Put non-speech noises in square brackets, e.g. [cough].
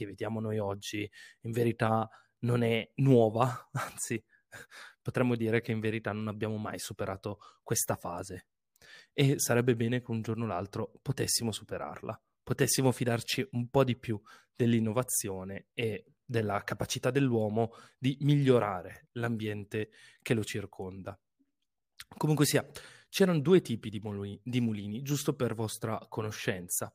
vediamo noi oggi in verità non è nuova, [laughs] anzi potremmo dire che in verità non abbiamo mai superato questa fase e sarebbe bene che un giorno o l'altro potessimo superarla, potessimo fidarci un po' di più dell'innovazione e della capacità dell'uomo di migliorare l'ambiente che lo circonda. Comunque sia, c'erano due tipi di mulini, di mulini giusto per vostra conoscenza